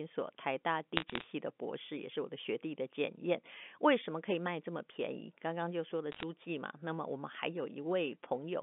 所、台大地质系的博士，也是我的学弟的检验。为什么可以卖这么便宜？刚刚就说的诸暨嘛。那么我们还有一位朋友